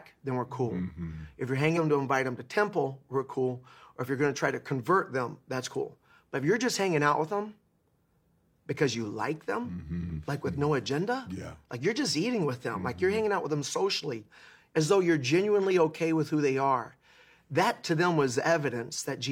then we're cool. Mm-hmm. If you're hanging them to invite them to temple, we're cool. Or if you're going to try to convert them, that's cool. But if you're just hanging out with them because you like them, mm-hmm. like with mm-hmm. no agenda, yeah. like you're just eating with them, like you're mm-hmm. hanging out with them socially, as though you're genuinely okay with who they are. That to them was evidence that